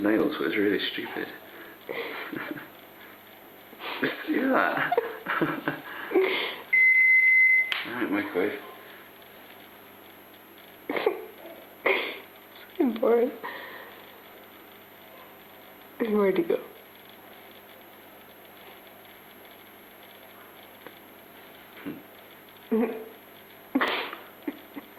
nails was really stupid. See that? Alright, microwave. so bored. Where'd he go? Hmm.